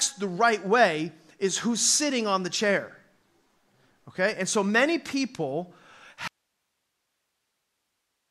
the right way, is who's sitting on the chair. Okay? And so many people